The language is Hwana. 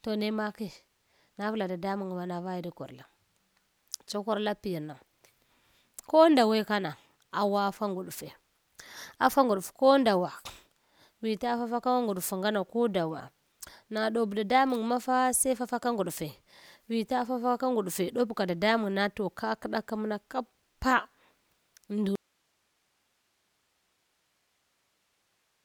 toh ne make na ula dadamangma na vaye da korla chekur lapiyana ko nda weh kana awafa nguɗfe afa rguɗz ko nda wa vita fafaka ngudʒngana ko dawa na ɗob dadamang ma fa sai fafaka ngudʒe vila fafaka nguɗze ɗobka dadamangn toh ka kɗakamna kappa nduɗoya